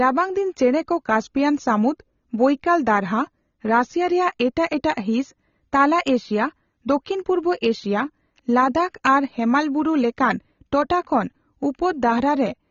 ᱨᱟᱵᱟᱝᱫᱤᱱ ᱪᱮᱬᱮᱠᱚ ᱠᱟᱥᱯᱤᱭᱟᱱ ᱥᱟᱹᱢᱩᱫ, ᱵᱳᱭᱠᱟᱞ ᱫᱟᱨᱦᱟ, ᱨᱟᱹᱥᱤᱭᱟ ᱨᱮᱭᱟᱜ ᱮᱴᱟᱜ ᱮᱴᱟᱜ ᱦᱤᱸᱥ, ᱛᱟᱞᱟ ᱮᱥᱤᱭᱟ, ᱫᱚᱠᱷᱤᱱᱼᱯᱩᱨᱵᱚ ᱮᱥᱤᱭᱟ, ᱞᱟᱫᱟᱠᱷ ᱟᱨ ᱦᱮᱢᱟᱞᱵᱩᱨᱩ ᱞᱮᱠᱟᱱ ᱴᱚᱴᱷᱟᱠᱷᱚᱱ ᱩᱯᱚᱫᱟᱨᱦᱟ ᱨᱮ